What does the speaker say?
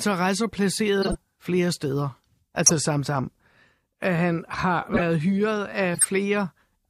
interesser placeret flere steder. Altså sammen. At han har været hyret af flere